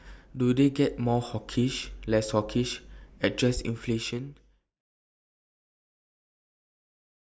do they get more hawkish less hawkish address inflation and what will the economic outlook be